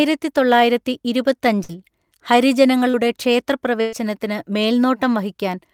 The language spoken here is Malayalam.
ആയിരത്തിതൊള്ളായിരത്തിഇരുപത്തഞ്ചില്‍, ഹരിജനങ്ങളുടെ ക്ഷേത്രപ്രവേശനത്തിന് മേൽനോട്ടം വഹിക്കാൻ